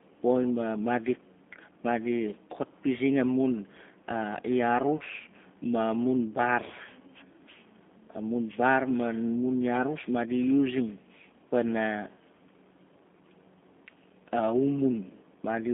poin ma maadi tok pizin amun yarusma mun baar. Amun baar ma yaarus maadi yusim pana umun. Maadi